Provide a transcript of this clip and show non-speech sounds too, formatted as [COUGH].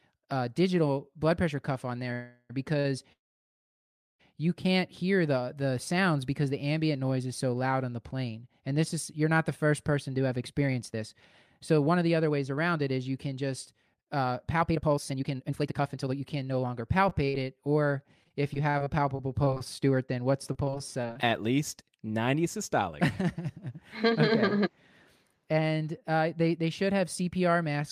uh, digital blood pressure cuff on there because you can't hear the the sounds because the ambient noise is so loud on the plane. And this is you're not the first person to have experienced this. So one of the other ways around it is you can just uh, palpate a pulse and you can inflate the cuff until you can no longer palpate it. Or if you have a palpable pulse, Stuart, then what's the pulse? Uh, At least 90 systolic. [LAUGHS] okay. [LAUGHS] and uh, they they should have CPR masks